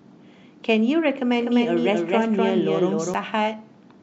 can you recommend me a restaurant near Lorong Sahad